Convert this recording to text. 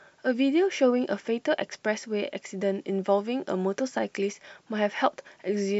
A video showing A fatal expressway accident involving A motorcyclist might have helped